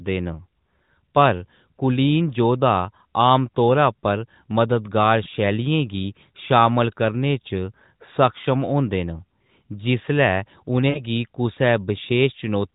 न, पर कुलीन जोधा आमतौरे पर मददगार शैलियें गी शामल करने च सक्षम होंदे न जिसलै उʼनेंगी कुसै बशेश चनौती